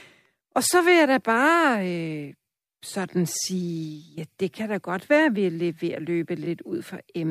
Og så vil jeg da bare øh, sådan sige, ja, det kan da godt være, at vi er ved at løbe lidt ud for